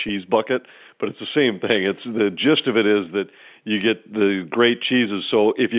cheese bucket, but it's the same thing. It's the gist of it is that you get the great cheeses. So if you